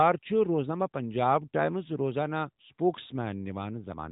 چھِ روزنامہٕ پنجاب ٹایمز ، روزانہٕ سپوكسمین ، نواں زمانہ